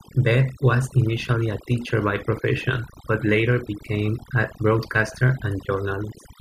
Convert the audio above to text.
Bebb was initially a teacher by profession, but later became a broadcaster and journalist.